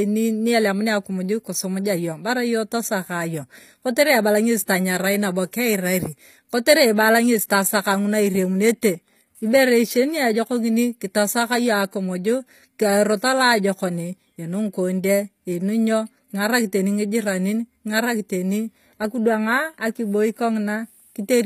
nielemunia akumuj na kisumuja yong bora yong tasaka yong kotire ebala ng’es tanyarai nabo keirari, kotere ebala ng’es tasaka ng’una iremunete, ibere ichie ni ejok ng’eri ng’ini kisak yong akumuju erot aloajokon, inu ng’onde, ino ny’o, king’arak teni ngijirani king’arak teni akidwang’a akiboi kong’ina, kiteriem